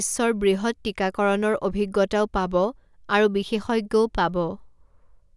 বিশ্বৰ বৃহৎ টিকাকৰণৰ অভিজ্ঞতাও পাব আৰু বিশেষজ্ঞও পাব।